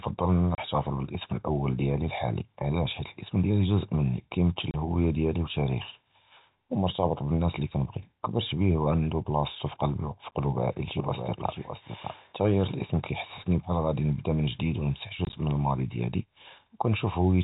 קִנְפַצֵל נַחְתַּפְּצ בַּאִסְמִי הָאוּל דִיַּלִי הַחַאלִי, עַלַאש? חִית הַאִסְמִי דִיַּלִי גּ'וּזְء מִנִי קִימְתַל הֻוִיַּה דִיַּלִי וְתַארִיחִי וְמֻרְתַבְּט עַל הַנַּאס לִי קִנְבְגִיהוּם, קִבַּרְת בִּיה וְעַנְדוּ בְלַאסְתוּ פִי לְבִּי וּפִי לְבּוּב עַאִילְתִי וְאַצְדִיקָאִי, תַּגְ'יִיר הַאִסְמ קִיְחַסִּסְנִי כִּיפַאש גַּאדִי נִבְדָּא מִן גְּדִיד וְנִמְסַח גּ'וּזְء מִן הַמַּאֻדִי דִיַּלִי, וְקִנְשּוּף הֻוִיְּתִי